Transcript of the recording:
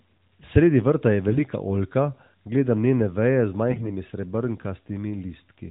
Sredi vrta je velika oljka, gledam njene veje z majhnimi srebrnkastimi listki.